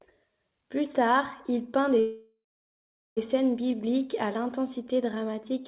Plus tard, il peint des scènes bibliques à l'intensité dramatique